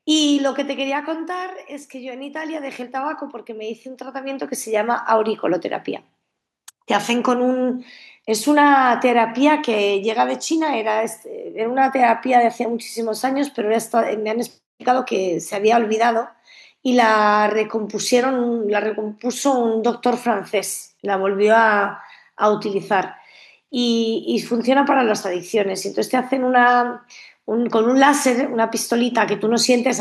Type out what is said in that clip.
Y lo que te quería contar es que yo en Italia dejé el tabaco porque me hice un tratamiento que se llama auriculoterapia. Te hacen con un... Es una terapia que llega de China, era, este- era una terapia de hacía muchísimos años, pero era esta- me han explicado que se había olvidado y la recompusieron, la recompuso un doctor francés, la volvió a, a utilizar y, y funciona para las adicciones. Y Entonces te hacen una, un- con un láser, una pistolita que tú no sientes